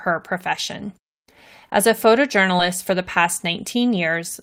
her profession. As a photojournalist for the past 19 years,